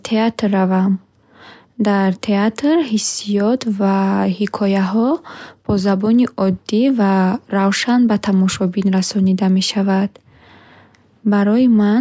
театр равам. Дар театр ҳиссиёт ва ҳикояҳо бо забони оддӣ ва равшан ба тамошобин расонида мешавад. Барои ман